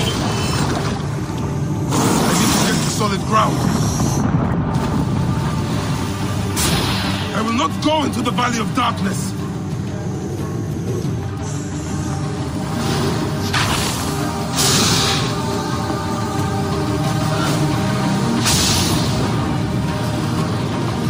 wrath! solid ground. I will not go into the Valley of Darkness.